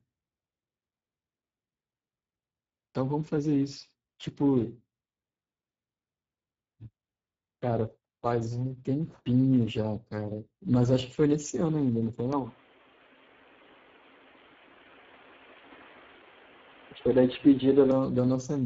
Então vamos fazer isso. Tipo, cara, faz um tempinho já, cara. Mas acho que foi nesse ano ainda, não foi não? Foi da despedida da, da nossa